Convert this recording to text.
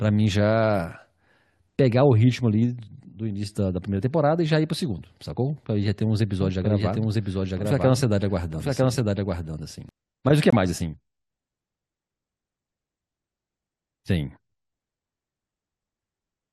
Pra mim já pegar o ritmo ali do início da, da primeira temporada e já ir pro segundo, sacou? Pra aí já ter uns episódios já gravados, pra não ficar aquela ansiedade aguardando, assim. Mas o que mais, assim? Sim,